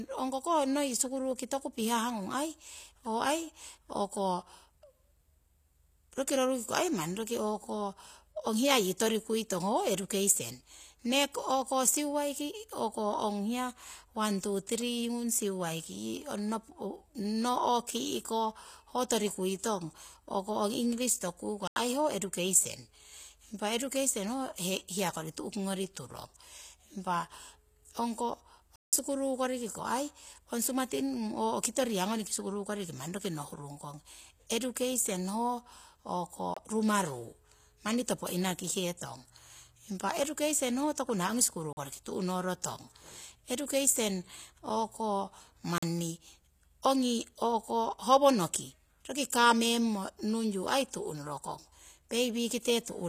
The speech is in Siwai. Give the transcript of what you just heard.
ho ko aii education. Tiki surutuko rieki ho sumatin kung nohurung kong education ho aii rumairu rupo tnaki he tong. Educaion o'ke horonoki roki kamengmo, education baby ki te túnah